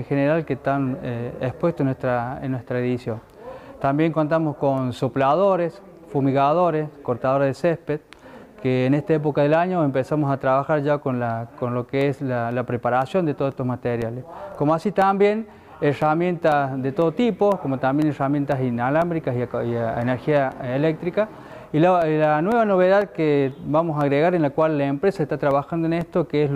general que están eh, expuestos en nuestra edición. También contamos con sopladores, fumigadores, cortadores de césped, que en esta época del año empezamos a trabajar ya con, con lo que es la, preparación de todos estos materiales. Como así también herramientas de todo tipo, como también herramientas inalámbricas y, eh, energía eléctrica. Y la, nueva novedad que vamos a agregar en la cual la empresa está trabajando en esto, que es